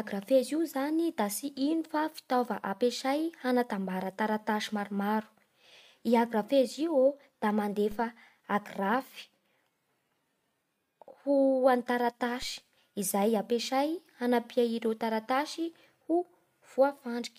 agrafezy io zany da tsy ino fa fitaova ampiasay hanatambara taratasy maromaro. I agrafezy iô da mandefa agrafy ho an'ny taratasy izay ampiasay hanampia ireo taratasy ho voafandriky.